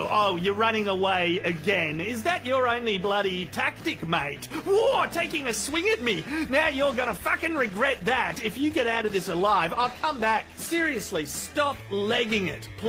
Oh, you're running away again. Is that your only bloody tactic, mate? War, taking a swing at me. Now you're gonna fucking regret that. If you get out of this alive, I'll come back. Seriously, stop legging it,